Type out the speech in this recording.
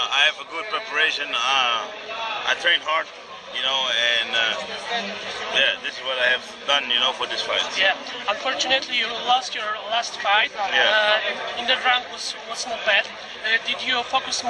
I have a good preparation. Uh, I train hard you know, and uh, yeah, this is what I have done, you know, for this fight. Yeah, unfortunately, you lost your last fight. Yeah. Uh, in the round was was not bad. Uh, did you focus